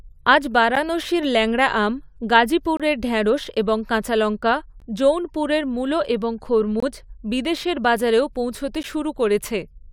আজ বারাণসীর ল্যাংড়া আম, গাজীপুরের ঢ্যাঁড়শ এবং কাঁচালঙ্কা, জৌনপুরের মুলো এবং খরমুজ বিদেশের বাজারেও পৌঁছতে শুরু করেছে।